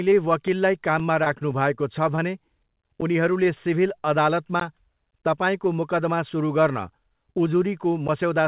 वकिललाई काममा राख्नुभएको छ भने, उनीहरूले सिभिल अदालतमा तपाईँको मुकदमा सुरु गर्न उजुरीको